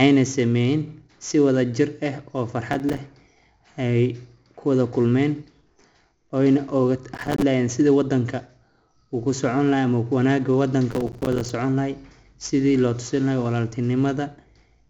,maxeyna sameyeen si wadajir eh oo farxad leh ay kuwada kulmeen ooyna ooga hadlayeen sidi wadanka uu kusocon lahaa ama wanaaga wadanka uu kuwada socon lahaay sidi loo tusin lahaay walaltinimada